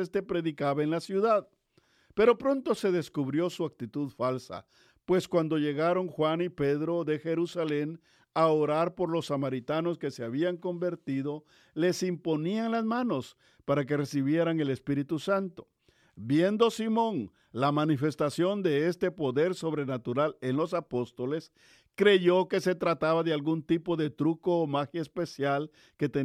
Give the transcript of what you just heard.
éste predicaba en la ciudad. Pero pronto se descubrió su actitud falsa, pues cuando llegaron Juan y Pedro de Jerusalén a orar por los samaritanos que se habían convertido, les imponían las manos para que recibieran el Espíritu Santo. Viendo Simón la manifestación de este poder sobrenatural en los apóstoles, creyó que se trataba de algún tipo de truco o magia especial que